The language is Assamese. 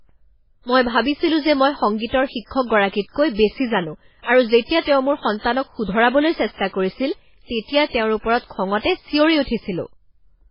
মই ভাবিছিলোঁ যে মই সংগীতৰ শিক্ষকগৰাকীতকৈ বেছি জানো আৰু যেতিয়া তেওঁ মোৰ সন্তানক শুধৰাবলৈ চেষ্টা কৰিছিল তেতিয়া তেওঁৰ ওপৰত খঙতে চিঞৰি উঠিছিলোঁ।